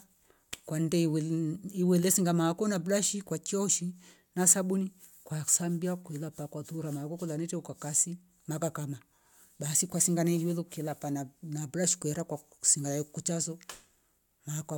kwande welii iing iwelesi ngama ko na brashi kwa choshi na sabauni kwa sambia kwila pakwatula na wongoko lalite ukaksi mabakama basi kwasinga na uyolo kelapa na brashi kwera kwa kuu singayo kuchazo makwa